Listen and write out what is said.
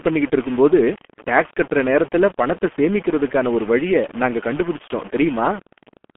பண்ணிக்கிட்டு இருக்கும்போது, டேக்ஸ் கட்டுற நேரத்துல பணத்தை சேமிக்குறதுக்கான ஒரு வழியை நாங்க கண்டுபிடிச்சுட்டோம், தெரியுமா?